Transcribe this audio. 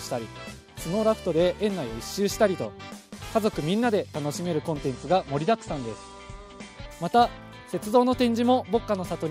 したりスノーラフトで園内を一周したりと家族みんなで楽しめるコンテンツが盛りだくさんですまた雪像の展示も牧歌の里